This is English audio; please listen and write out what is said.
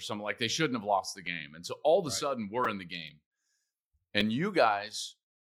something like they shouldn't have lost the game. And so all of a right. sudden we're in the game. And you guys